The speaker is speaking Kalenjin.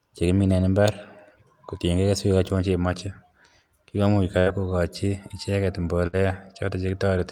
chekimen en mbar kotiengee keswek achon chemoche, kikomuch kora kokochi ichek mbolea chekitoreten